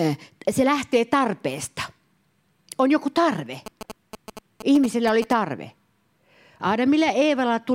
äh, se lähtee tarpeesta. On joku tarve Ihmisillä oli tarve. Aadamilla ja Eevalla tuli